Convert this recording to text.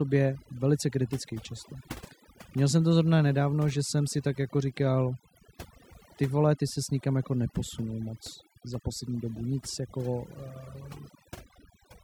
osobě velice kritický často. Měl jsem to zrovna nedávno, že jsem si tak jako říkal, ty vole, ty se s nikam jako neposunul moc za poslední dobu. Nic jako, uh,